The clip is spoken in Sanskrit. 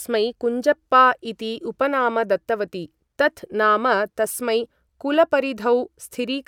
तस्मै कुञ्जप्पा इति उपनाम दत्तवती, तत् नाम तस्मै कुलपरिधौ स्थिरीकृतम्।